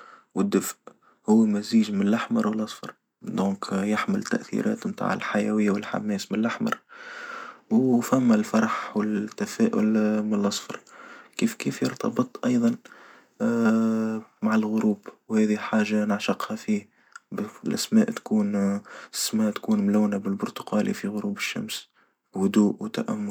والدفئ هو مزيج من الأحمر والأصفر، إنه يحمل تأثيرات نتاع الحيوية والحماس من الأحمر، وفما الفرح والتفاؤل من الأصفر، كيف كيف يرتبط أيضًا مع الغروب وهادي حاجة نعشقها فيه السماء تكون السماء تكون ملونة بالبرتقالي في غروب الشمس هدوء وتأمل.